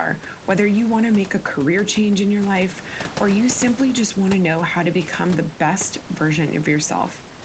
are, whether you want to make a career change in your life or you simply just want to know how to become the best version of yourself.